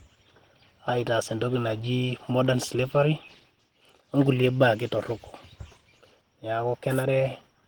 aitaas entoki naji modern slavery onkulie baa ake torok . Niaku kenare